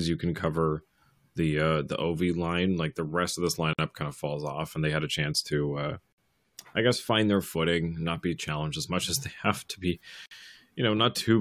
as you can cover the uh, the OV line, like the rest of this lineup kind of falls off, and they had a chance to uh, I guess, find their footing, not be challenged as much as they have to be. You know, not too